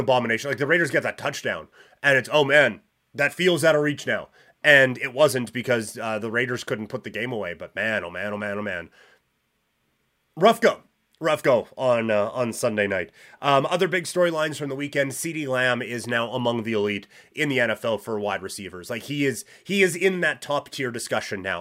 abomination. Like the Raiders get that touchdown, and it's oh man that feels out of reach now and it wasn't because uh, the Raiders couldn't put the game away. But man, oh man, oh man, oh man, rough go, rough go on uh, on Sunday night. Um, other big storylines from the weekend: CeeDee Lamb is now among the elite in the NFL for wide receivers. Like he is, he is in that top tier discussion now.